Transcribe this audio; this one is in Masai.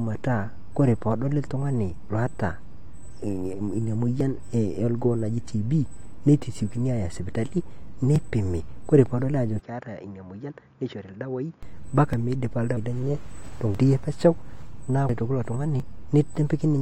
metaa tenedoli oltung'ani oota ina moyian orgoo naji TB,nitasiekuni aaya sipitali nipimi ore peedoli aajo keeta ina moyian, nishori ildawai mpaka midipa ildawai lenye tenkoitoi enye. Nepiki